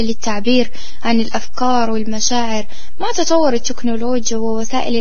للتعبير عن الأفكار والمشاعر، مع تطور التكنولوجيا ووسائل